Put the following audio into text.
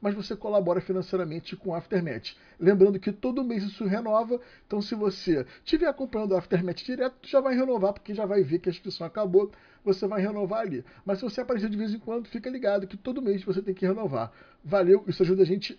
mas você colabora financeiramente com o Aftermath. Lembrando que todo mês isso renova, então se você estiver acompanhando o Aftermath direto, já vai renovar, porque já vai ver que a inscrição acabou, você vai renovar ali. Mas se você aparecer de vez em quando, fica ligado que todo mês você tem que renovar. Valeu, isso ajuda a gente